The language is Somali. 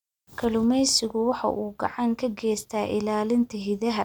Kalluumaysigu waxa uu gacan ka geystaa ilaalinta hidaha